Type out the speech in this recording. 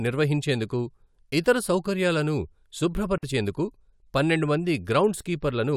నిర్వహించేందుకు, ఇతర సౌకర్యాలను శుభ్రపరచెందుకు పన్నెండు మంది గ్రౌండ్స్కీపర్లను